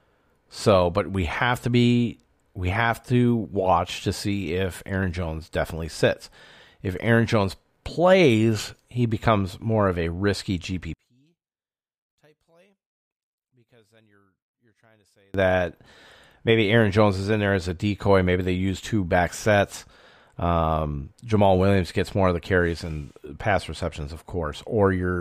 So, but we have to be we have to watch to see if Aaron Jones definitely sits. If Aaron Jones plays, he becomes more of a risky GPP type play because then you're you're trying to say that maybe Aaron Jones is in there as a decoy. Maybe they use two back sets. Um, Jamaal Williams gets more of the carries and pass receptions, of course, or you're